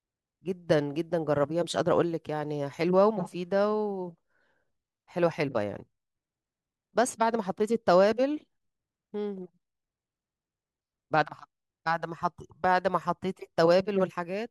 جدا جدا جربيها مش قادره اقول لك يعني حلوه ومفيده وحلوه حلوه يعني بس بعد ما حطيت التوابل مم، بعد ما حط- بعد ما حط بعد ما حطيت التوابل والحاجات